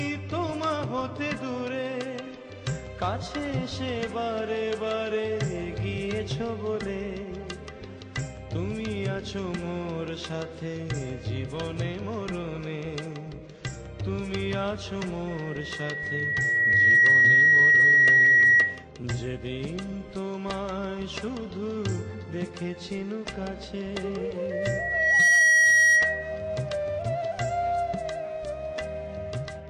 তোমা হতে দূরে কাছে এসে বারে বারে গিয়েছ বলে তুমি আছো মোর সাথে জীবনে মরণে তুমি আছো মোর সাথে জীবনে মরণে যেদিন তোমায় শুধু দেখেছিনু কাছে